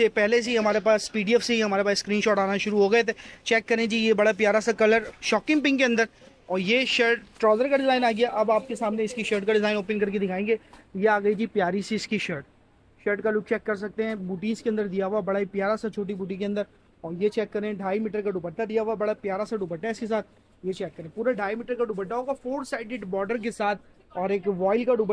से पहले से ही हमारे पास पी से ही हमारे पास स्क्रीन आना शुरू हो गए थे चेक करें जी ये बड़ा प्यारा सा कलर शॉकिंग पिंक के अंदर और ये शर्ट ट्राउज़र का डिज़ाइन आ गया अब आपके सामने इसकी शर्ट का डिज़ाइन ओपन करके दिखाएंगे ये आ गई जी प्यारी सी इसकी शर्ट शर्ट का लुक चेक कर सकते हैं बूटीज़ के अंदर दिया हुआ बड़ा ही प्यारा सा छोटी बूटी के अंदर और ये चेक करें ढाई मीटर का दुपट्टा दिया हुआ बड़ा प्यारा सा दुपट्टा है इसके साथ ये चेक करें पूरा ढाई मीटर का दुपट्टा होगा फोर साइडेड बॉर्डर के साथ और एक वॉयल का